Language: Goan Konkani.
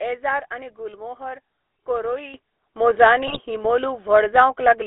एजार आनी गुलमोहर, कोरोइ, मोजआनी हिमोलू व्हड जावंक लागलीं.